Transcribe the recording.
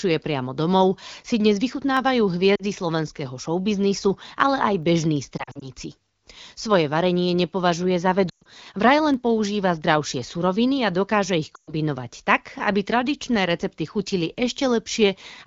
priamo domov, si dnes vychutnávajú hviezdy slovenského showbiznisu, ale aj bežní stravníci. Svoje varenie nepovažuje za vedu. Vraj len používa zdravšie suroviny a dokáže ich kombinovať tak, aby tradičné recepty chutili ešte lepšie